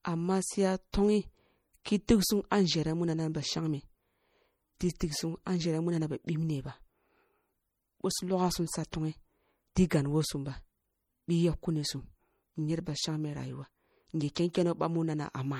ama siya tong yi ki tig sum ah njere munana ni ba shangme ditik sum an njere munana ba bibne ba boh su logha sum sa tonghe di gan woh sum ba bih yak kuni sum nyer ba shangme yayuwa nyer ken kene who bah munana ah